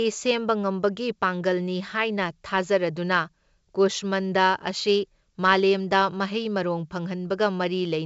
ꯁꯦꯝꯕ ꯉꯝꯕꯒꯤ ꯄꯥꯡꯒꯜꯅꯤ ꯍꯥꯏꯅ ꯊꯥꯖꯔꯗꯨꯅ, ꯀꯨꯁꯃꯟꯗ ꯑꯁꯤ ꯃꯥꯂꯦꯝꯗ ꯃꯍꯩ ꯃꯔꯣꯡ ꯐꯪꯍꯟꯕꯒ ꯃꯔꯤ